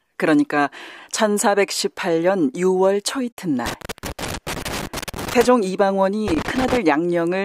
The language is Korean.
그러니까 1418년 6월 초이튿날, 태종 이방원이 큰아들 양령을